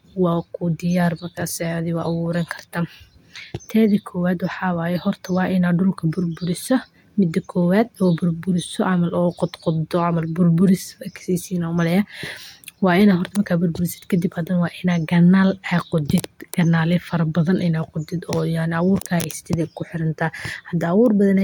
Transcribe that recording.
waa diyar, teeda kowaad waa ina dhulka burburisa kadibna waina kanal qotiid sii aa biyaha kukudeegan, kanalka waa ina dinacyaha oo kuqotaa